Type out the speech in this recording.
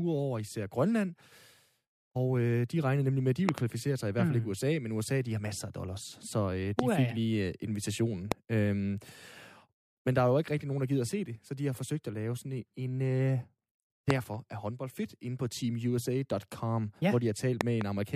sure over, især Grønland. Og øh, de regnede nemlig med, at de ville kvalificere sig, i hvert fald mm. ikke USA, men USA de har masser af dollars, så øh, de Uaja. fik lige øh, invitationen. Øhm, men der er jo ikke rigtig nogen, der gider at se det, så de har forsøgt at lave sådan en... en øh, derfor er håndbold fedt inde på teamusa.com, ja. hvor de har talt med en amerikansk